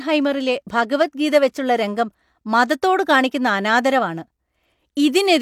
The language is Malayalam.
ഓപ്പൺഹൈമറിലെ ഭഗവദ്ഗീത വെച്ചുള്ള രംഗം മതത്തോട് കാണിക്കുന്ന അനാദരവ് ആണ്. ഇതിനെതിരെ